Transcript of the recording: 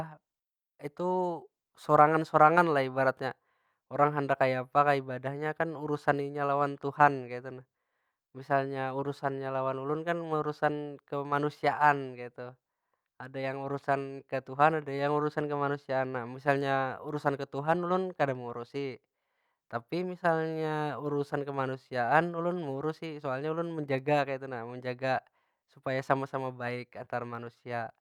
Itu sorangan- sorangan lah ibaratnya. Orang handak kayapa kah ibadahnya, kan urusan inya lawan tuhan kaytu nah. Misalnya urusannya lawan ulun kan, urusan kemanusiaan kaytu. Ada yang urusan ketuhan, ada yang urusan kemanusiaan. Nah misalnya urusan ketuhan, ulun kada meurusi. Tapi misalnya urusan kemanusiaan ulun meurusi, soalnya ulun menjaga kaytu nah. Menjaga supaya sama- sama baik antar manusia.